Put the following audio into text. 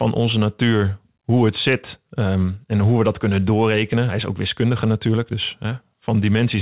van onze natuur, hoe het zit ehm, en hoe we dat kunnen doorrekenen. Hij is ook wiskundige natuurlijk, dus hè, van dimensies